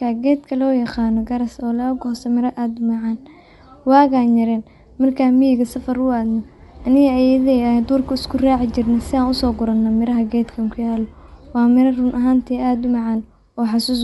geedka loo yaqano garas oo lagagosta mira aad u macaan. Waagan yareen markan miyiga safar u adno ani iyo ayeyadey aya durka iskuraaci jirne si aan uso gurano miraha geedkan kuyalo waa miro run ahanti aad u macaan oo xasus